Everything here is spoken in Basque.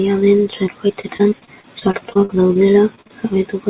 den zerbaitetan sartuak daudela jabetuko